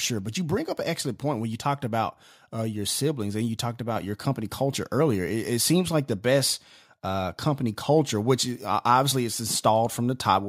sure but you bring up an excellent point when you talked about uh, your siblings and you talked about your company culture earlier it, it seems like the best uh, company culture, which uh, obviously is installed from the top,